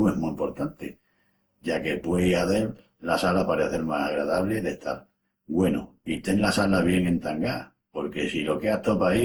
es mu emportanti, ya que puei hazel la sala parecel más agradabli d'estal. Güenu, i ten la sala bien entangá porque si lo queas tó paí